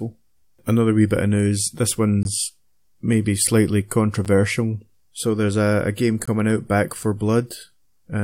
useful. Another wee bit of news, this one's maybe slightly controversial. So there's a, a game coming out, Back 4 Blood,